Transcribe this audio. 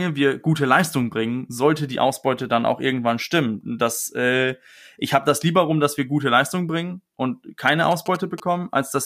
wir gute Leistung bringen, sollte die Ausbeute dann auch irgendwann stimmen. Das, äh, ich habe das lieber rum, dass wir gute Leistung bringen und keine Ausbeute bekommen, als dass